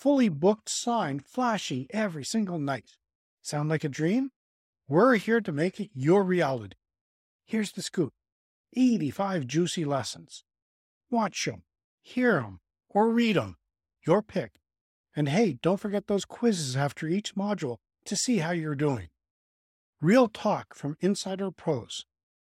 fully booked sign flashing every single night. Sound like a dream? We're here to make it your reality. Here's the scoop 85 juicy lessons. Watch them, hear them, or read them. Your pick. And hey, don't forget those quizzes after each module to see how you're doing. Real talk from insider pros.